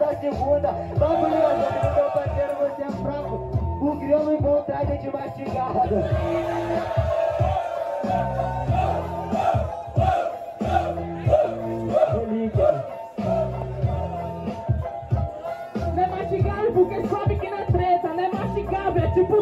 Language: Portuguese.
da segunda Bagulho é doido, meu parceiro, você é fraco criamos vontade de mastigada. Relíquia. Não é mastigável porque sabe que não é treta. Não é mastigável, é tipo